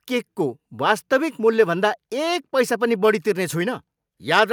केकको वास्तविक मूल्यभन्दा एक पैसा पनि बढी तिर्ने छुइनँ! याद